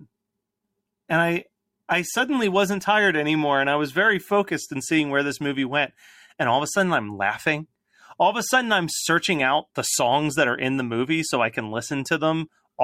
And I, I suddenly wasn't tired anymore. And I was very focused in seeing where this movie went. And all of a sudden, I'm laughing. All of a sudden, I'm searching out the songs that are in the movie so I can listen to them